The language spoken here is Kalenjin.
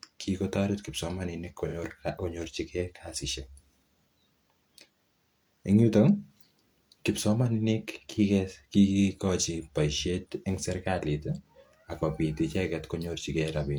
kigotoret kipsmaninik konyorjige kasishek. En yuto kipsomaninik kigigochi boisiet en serkalit ak kong'et icheget konyorjige rabinik